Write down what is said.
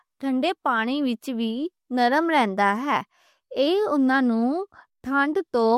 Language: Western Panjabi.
ٹھنڈے پانی وِچ وی نَرَم رہندا ہے۔ ایہہ اوہنوں ٹھنڈ توں